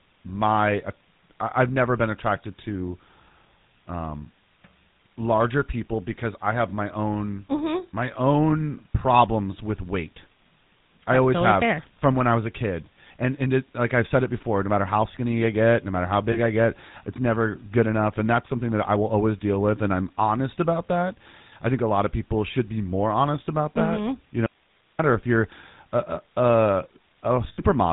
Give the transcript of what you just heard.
my. Uh, I've never been attracted to um, larger people because I have my own mm-hmm. my own problems with weight. That's I always totally have fair. from when I was a kid, and and it, like I've said it before, no matter how skinny I get, no matter how big I get, it's never good enough, and that's something that I will always deal with, and I'm honest about that. I think a lot of people should be more honest about that. Mm-hmm. You matter if you're a, a, a supermodel,